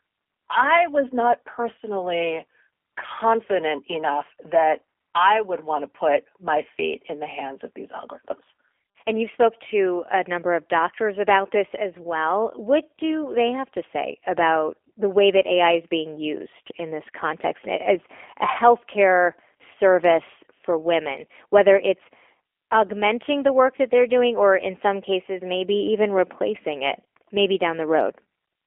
I was not personally confident enough that I would want to put my fate in the hands of these algorithms. And you've spoke to a number of doctors about this as well. What do they have to say about the way that AI is being used in this context as a healthcare service for women, whether it's augmenting the work that they're doing or in some cases maybe even replacing it maybe down the road.